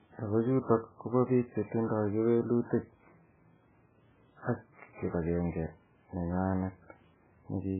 Ako chutok ko ba pik che tindoi kewelutik and kipankenge nenywanet